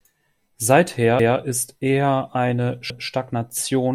Seither ist eher eine Stagnation